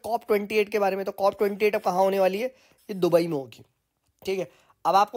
COP twenty eight के बारे में तो कॉप ट्वेंटी एट अब कहाँ होने वाली है ये दुबई में होगी ठीक है अब आपको